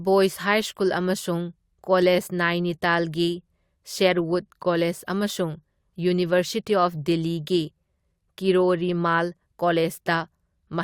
voice high school ꯑꯃꯁꯨꯡ college ꯅꯥꯏꯅꯤꯇꯥꯜꯒꯤ Sherwood college ꯑꯃꯁꯨꯡ ꯌꯨꯅꯤꯚꯔꯁꯤꯇꯤ ꯑꯣꯐ ꯗꯤꯜꯂꯤꯒꯤ ꯀꯤꯔꯣꯔꯤ ꯃꯥꯜ ꯀꯣꯂꯦꯖꯗ